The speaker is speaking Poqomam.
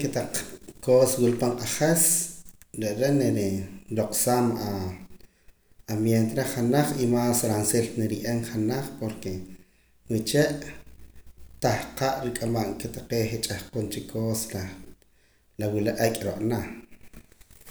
kotaq cosa wula pan q'ajas re' re' niroqsaam a ambiente reh janaj y más ransiil niriye'em janaj porque uche' tah qa' rik'amanka taqee' je' ch'ahkoon cha cosas reh la wula ak' ro'na.